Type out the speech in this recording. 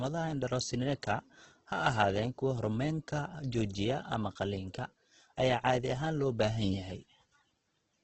calaamadaha endocrineka, ha ahaadeen kuwa hormoonka joojiya ama qaliinka, ayaa caadi ahaan loo baahan yahay.